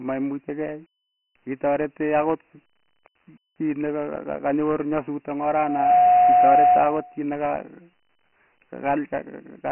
chemaimuchi kei itoretee akot chii ne ka- ka kanyoor nyasuut eng' oranoo, itoretee akot chii ne ka- ka- ka